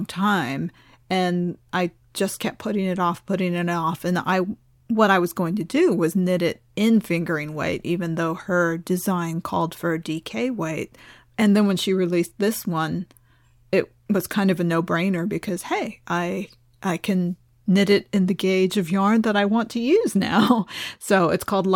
time. And I just kept putting it off, putting it off. And I, what I was going to do was knit it in fingering weight, even though her design called for a DK weight. And then when she released this one, it was kind of a no brainer because, hey, I, I can knit it in the gauge of yarn that I want to use now. So it's called